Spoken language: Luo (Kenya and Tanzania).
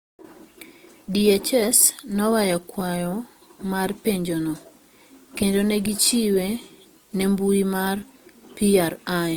DHS ne oweyo kwayo mar penjono, kendo ne gichiwe nembui mar PRI.